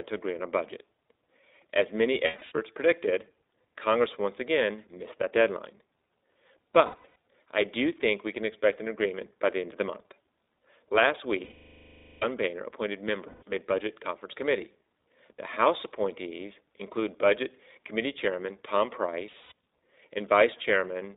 to agree on a budget. As many experts predicted, Congress once again missed that deadline. But I do think we can expect an agreement by the end of the month. Last week, John Boehner appointed members of a budget conference committee. The House appointees include Budget Committee Chairman Tom Price and Vice Chairman